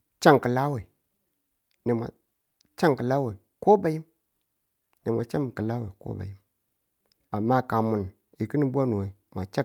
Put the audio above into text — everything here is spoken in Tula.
chan ki̱la we newan chan kila we ko bayim ne mwan chan ki̱la we ko bayim amma ka mwan ki̱nin bwanu nge mwa cha